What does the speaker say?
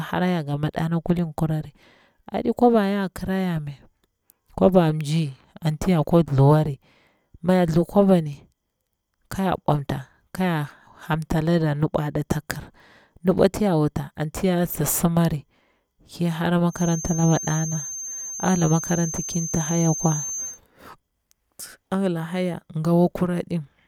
hora nga maɗana khlin ku rari aɗi kwaba yar a kira ya mai, kwaba mji anti yara kwa thluwari, mi ya thu kwabani kaya bmwamta tin yara hamta lada ni bwaɗa a ta kir, nibwa ta ya wuta anti yara simari, ki hara makaranta da madana a hila makaranta ki ti haya kwa a hila haya gawa kuredim.